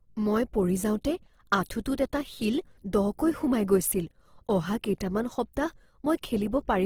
মই পৰি যাওঁতে আঁঠুটোত এটা শিল দকৈ সোমাই গৈছিল। অহা কেইটামান সপ্তাহ মই খেলিব